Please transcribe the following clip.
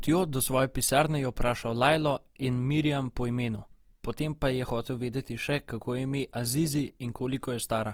potjo do svoje pisarne je vprašal Lajlo in Marjam po imenu, potem pa je hotel vedeti še, kako je ime Azizi in koliko je stara.